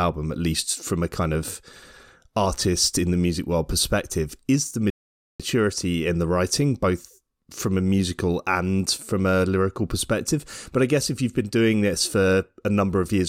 album, at least from a kind of artist in the music world perspective, is the maturity in the writing, both from a musical and from a lyrical perspective. But I guess if you've been doing this for a number of years